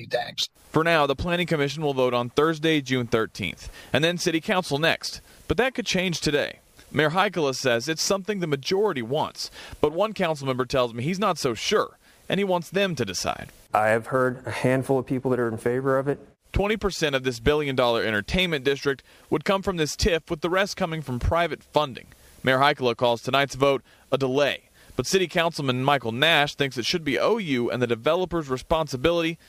tax. For now, the Planning Commission will vote on Thursday, June 13th, and then City Council next. But that could change today. Mayor Heikkila says it's something the majority wants, but one council member tells me he's not so sure, and he wants them to decide. I have heard a handful of people that are in favor of it. 20% of this billion dollar entertainment district would come from this TIF, with the rest coming from private funding. Mayor Heikkila calls tonight's vote a delay, but City Councilman Michael Nash thinks it should be OU and the developer's responsibility